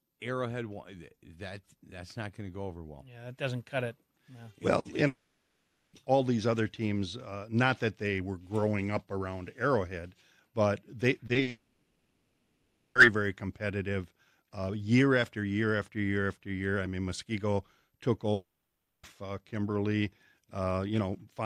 Arrowhead, that that's not going to go over well. Yeah, that doesn't cut it. No. Well, it, and all these other teams, uh, not that they were growing up around Arrowhead, but they they very very competitive, uh, year after year after year after year. I mean, Muskego took over, off uh, Kimberly. Uh, you know, Fond